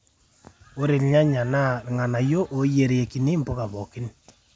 ore ilnyanya naa ilng'anayio ooyierieki mpuka pookin